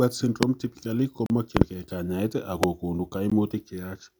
syndrome typically komamokyinkee kanyaeet ako koonu kaimutik cheyaach